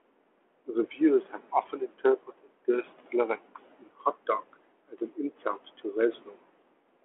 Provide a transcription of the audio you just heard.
Reviewers have often interpreted Durst's lyrics in "Hot Dog" as an insult to Reznor.